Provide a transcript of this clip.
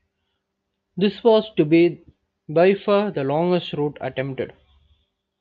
This was to be by far the longest route attempted.